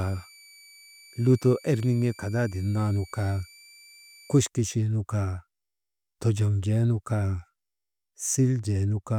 kaa, lutoo erniŋee kadaaden naanu kaa, kuchkuchee nu kaa tojomjee nu kaa, siljee nu